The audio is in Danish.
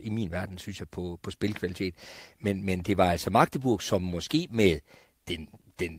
i min verden, synes jeg, på, på spilkvalitet. Men, men det var altså Magdeburg, som måske med den, den,